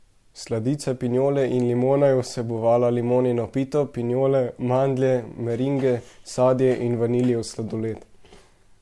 Sladica pinjole in limona je vsebovala limonino pito, pinjole, mandlje, meringe, sadje in vaniljev sladoled.